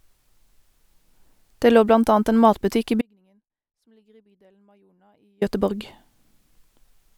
Det lå blant annet en matbutikk i Göteborg.